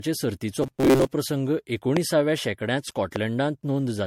सर्तीचो पयलो प्रसंग एकुणिसाव्या शेंकड्यांत स्कॉटलंडांत नोंद जाल्लो.